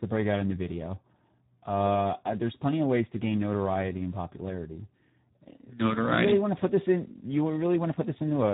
to break out in the video. Uh, there's plenty of ways to gain notoriety and popularity. Notoriety. You really want to put this in? You really want to put this into a,